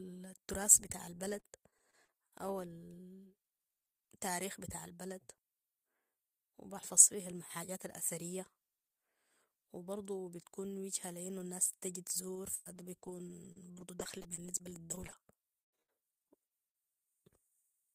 التراث بتاع البلد او التاريخ بتاع البلد وبحفظ فيها الحاجات الاثرية وبرضو بتكون وجهه لانو الناس تجي تزور فده بيكون برضو دخل بالنسبة للدولة